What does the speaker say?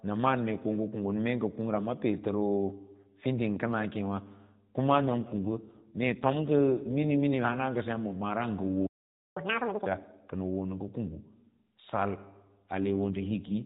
nə ma’an̄ ko ngə kunggun mee ngə kungra pae təroo fiding kənas kěěwa kuna ən kunggu mee tom ngə minimini hara ngə sem ma ɓaã ra naso ngə woa dikira kə nə wo nə kanggu sal ale wo ndə hikí